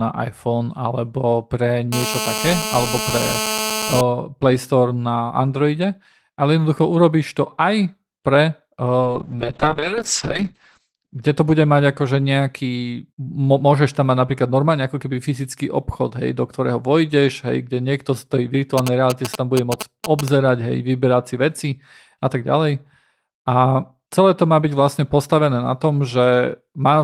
na iPhone alebo pre niečo také, alebo pre uh, Play Store na Androide, ale jednoducho urobíš to aj pre uh, Metaverse, hej, kde to bude mať akože nejaký, môžeš tam mať napríklad normálne ako keby fyzický obchod, hej, do ktorého vojdeš, hej, kde niekto z tej virtuálnej reality sa tam bude môcť obzerať, hej, vyberať si veci a tak ďalej. A celé to má byť vlastne postavené na tom, že má